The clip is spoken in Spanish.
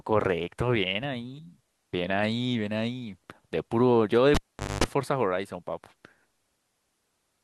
correcto. Bien ahí. Bien ahí, bien ahí. De puro, yo de Forza Horizon, papu.